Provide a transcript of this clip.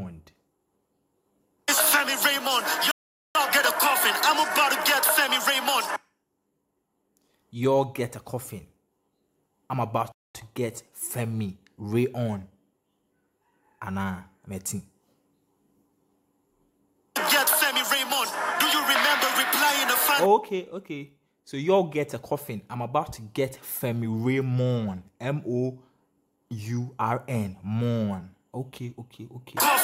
coffin. I'm about to get Femi Raymond. Y'all get a coffin. I'm about to get Femi Raymond. Anna Metin. Get Femi Raymond. Do you remember replying a fan? Okay, okay. So y'all get a coffin. I'm about to get Femi Raymond. M O U R N. Mon. Okay, okay, okay. Coffin.